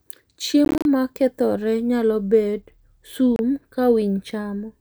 Chiemo mokethore nyalo bed sum ka winy chamo.